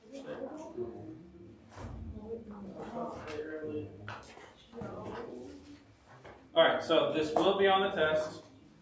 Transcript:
All right, so this will be on the test.